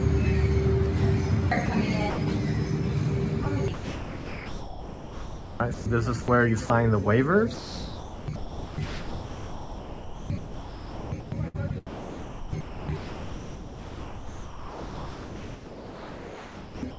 All right, so this is where you sign the waivers.